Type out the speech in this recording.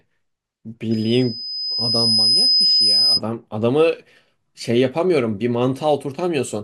Bildiğin adam manyak bir şey ya. Adam adamı şey yapamıyorum. Bir mantığa oturtamıyorsun.